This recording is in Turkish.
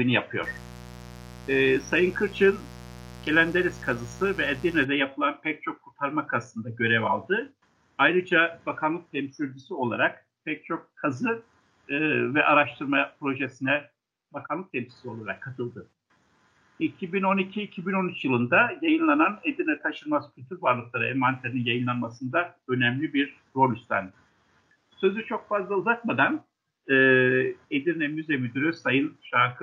yapıyor. E, Sayın Kırçın Kelenderis kazısı ve Edirne'de yapılan pek çok kurtarma kazısında görev aldı. Ayrıca bakanlık temsilcisi olarak pek çok kazı e, ve araştırma projesine bakanlık temsilcisi olarak katıldı. 2012-2013 yılında yayınlanan Edirne Taşınmaz Kültür Varlıkları Envanterinin yayınlanmasında önemli bir rol üstlendi. Sözü çok fazla uzatmadan e, Edirne Müze Müdürü Sayın Şahan